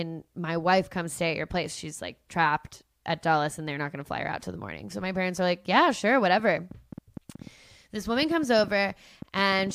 can my wife come stay at your place? She's like trapped at Dulles and they're not going to fly her out till the morning. So my parents are like, yeah, sure, whatever. This woman comes over and